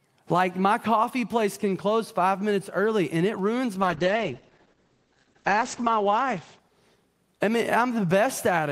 Like my coffee place can close five minutes early and it ruins my day. Ask my wife. I mean, I'm the best at